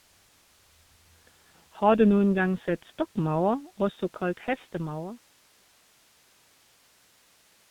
Har du noen gang sett stokkmaur, også kalt hestemaur, plageånden som liker å spise seg inn